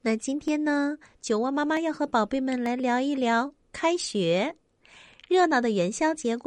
那今天呢，酒窝妈妈要和宝贝们来聊一聊开学。热闹的元宵节